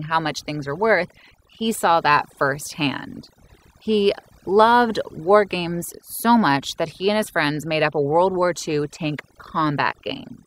how much things are worth, he saw that firsthand. He loved war games so much that he and his friends made up a World War II tank combat game.